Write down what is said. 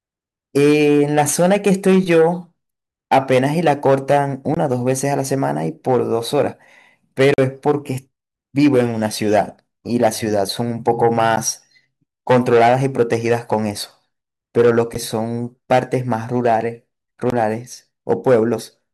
En la zona que estoy yo, Apenas y la cortan una o dos veces a la semana y por dos horas. Pero es porque vivo en una ciudad y las ciudades son un poco más controladas y protegidas con eso. Pero lo que son partes más rurales, rurales o pueblos,